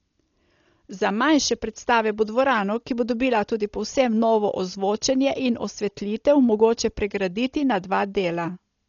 Za manjše predstave bo dvorano, ki bo dobila tudi povsem novo ozvočenje in osvetlitev, mogoče pregraditi na dva dela.